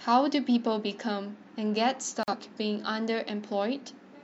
how do people become and get stuck being underemployed